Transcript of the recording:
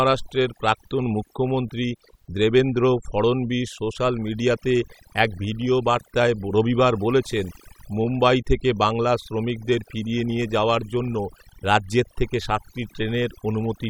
মহারাষ্ট্রের প্রাক্তন মুখ্যমন্ত্রী দেবেন্দ্র ফড়ণবিস সোশ্যাল মিডিয়াতে এক ভিডিও বার্তায় রবিবার বলেছেন, মুম্বই থেকে বাংলার শ্রমিকদের ফিরিয়ে নিয়ে যাওয়ার জন্য রাজ্যের থেকে সাতটি ট্রেনের অনুমতি